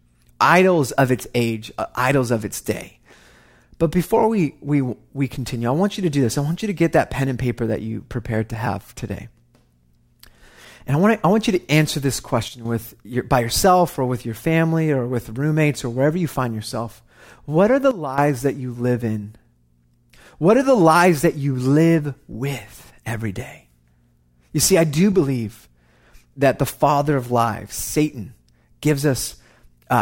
idols of its age, uh, idols of its day. But before we, we, we continue, I want you to do this. I want you to get that pen and paper that you prepared to have today. And I want, to, I want you to answer this question with your, by yourself or with your family or with roommates or wherever you find yourself. What are the lies that you live in? What are the lies that you live with every day? You see, I do believe that the father of lies, Satan, gives us uh,